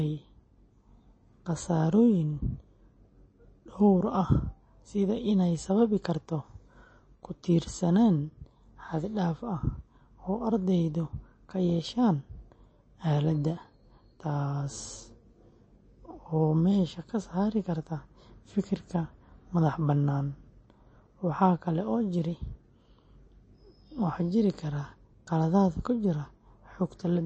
khasaarooyin dhowr ah sida in ay sababi karto ku tiirsanaan xad-dhaaf ah oo ardaydu ka yeeshaan aaladda, taasoo meesha ka saari karta fikirka madax-bannaan, waxaa kale oo jiri kara khaladaad ku jira xogta la